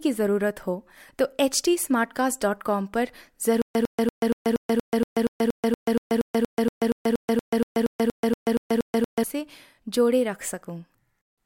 की ज़रूरत हो तो एच टी पर ज़रूर से जोड़े रख सकूं।